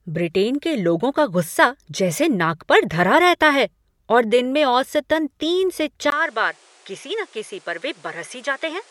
Britain के लोगों का गुस्सा जैसे नाक पर धरा रहता है और दिन में औसतन तीन से चार बार किसी न किसी पर वे बरस ही जाते हैं।